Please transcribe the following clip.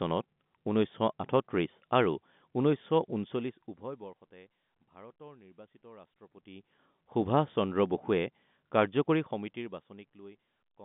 চনত ১৯৩৮ আৰু ১৯৩৯ উভয় বৰ্ষতে ভাৰতৰ নিৰ্বাচিত ৰাষ্ট্ৰপতি সুভাষ চন্দ্ৰ বসুৱে কাৰ্য্যকৰী সমিতিৰ বাচনিক লৈ